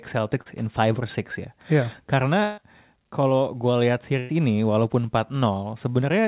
Celtics in five or six ya. Yeah. Karena kalau gue lihat series ini walaupun 4-0, sebenarnya